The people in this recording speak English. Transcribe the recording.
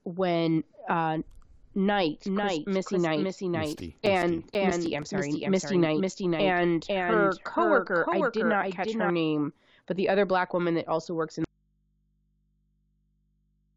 when uh, Knight, Chris Missy Knight. Misty. And Misty, I'm sorry, Misty Knight and her coworker, I did not catch her name, but the other black woman that also works in